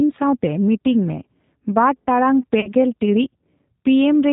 ᱥᱟᱣᱛᱮ ᱢᱤᱴᱤᱝ ᱢᱮ ᱵᱟᱨ ᱴᱟᱲᱟᱝ ᱯᱮᱜᱮᱞ ᱴᱤᱬᱤᱡ ᱯᱤᱹ ᱮᱢᱹ